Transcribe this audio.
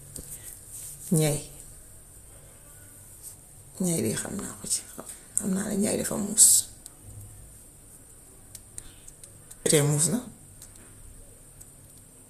Ñay, ñay dey xm naa ko si. Xam naa ni ñay dafa muus muus na.